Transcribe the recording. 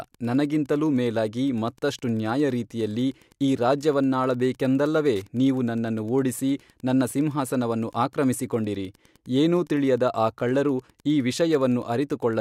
ನನಗಿಂತಲೂ ಮೇಲಾಗಿ ಮತ್ತಷ್ಟು ನ್ಯಾಯರೀತಿಯಲ್ಲಿ ಈ ರಾಜ್ಯವನ್ನಾಳ ಬೇಕೆಂದಲ್ಲವೇ ನೀವು ನನ್ನನ್ನು ಓಡಿಸಿ ನನ್ನ ಸಿಂಹಾಸನವನ್ನು ಆಕ್ರಮಿಸಿಕೊಂಡಿರಿ, ಏನೂ ತಿಳಿಯದ ಆ ಕಳ್ಳರು ಈ ವಿಷಯವನ್ನು ಅರಿತುಕೊಳ್ಳದೆ